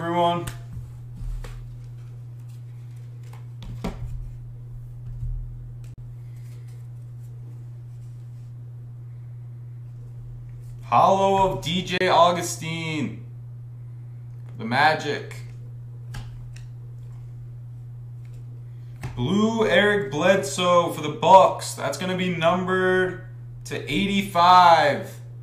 everyone. Hollow of DJ Augustin. The Magic. Blue Eric Bledsoe for the Bucks. That's going to be numbered to 85.